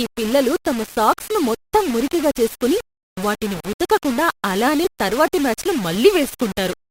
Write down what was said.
ఈ పిల్లలు తమ సాక్స్ను మొత్తం మురికిగా చేసుకొని, వాటిని ఉతకకుండా అలానే తర్వాతి మ్యాచ్లో మళ్లీ వేసుకుంటారు.